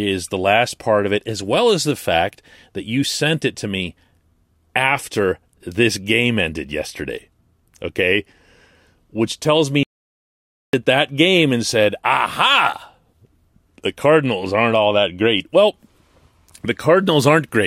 is the last part of it, as well as the fact that you sent it to me after this game ended yesterday. Okay? Which tells me at that game and said, aha, the Cardinals aren't all that great. Well, the Cardinals aren't